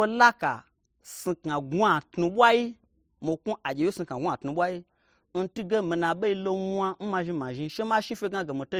laka snukna gnwua tnu ɓwai mi knwu agyewyi snukna gnwatnu ɓwai n tuge mina ɓei lo nmwa n mazhni mazhni she ma shni. fyegna ge mitei